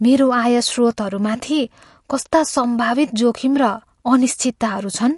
मेरो आय स्रोतहरूमाथि कस्ता सम्भावित जोखिम र अनिश्चितताहरू छन्?